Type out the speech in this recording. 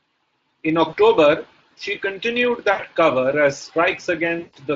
In October, she continued that cover as strikes against the